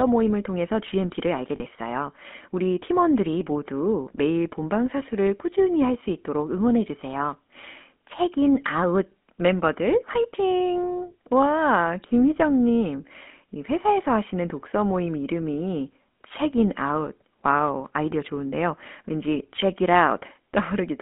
모임을 통해서 GMP를 알게 됐어요. 우리 팀원들이 모두 매일 본방사수를 꾸준히 할 수 있도록 응원해주세요. 책인 아웃 멤버들 화이팅! 와, 김희정님. 이 회사에서 하시는 독서 모임 이름이 책인 아웃. 와우, 아이디어 좋은데요. 왠지 check it out 떠오르기도